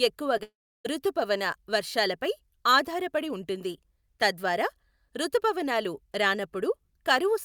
ఎక్కువగా రుతుపవన వర్షాలపై ఆధారపడి ఉంటుంది, తద్వారా రుతుపవనాలు రానప్పుడు కరువు